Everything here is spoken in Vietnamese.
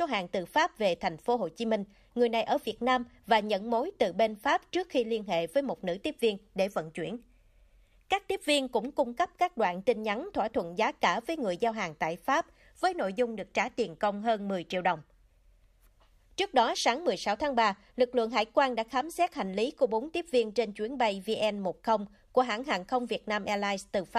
hàng từ Pháp về thành phố Hồ Chí Minh, người này ở Việt Nam và nhận mối từ bên Pháp trước khi liên hệ với một nữ tiếp viên để vận chuyển. Các tiếp viên cũng cung cấp các đoạn tin nhắn thỏa thuận giá cả với người giao hàng tại Pháp với nội dung được trả tiền công hơn 10 triệu đồng. Trước đó, sáng 16 tháng 3, lực lượng hải quan đã khám xét hành lý của 4 tiếp viên trên chuyến bay VN10 của hãng hàng không Việt Nam Airlines từ Pháp